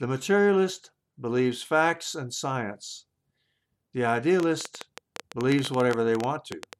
The materialist believes facts and science. The idealist believes whatever they want to.